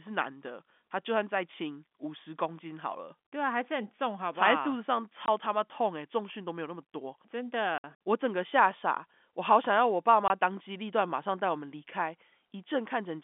是男的，他就算再轻五十公斤好了，对啊，还是很重，好不？踩肚子上超他妈痛哎，重训都没有那么多，真的。我整个吓傻，我好想要我爸妈当机立断，马上带我们离开。一阵看诊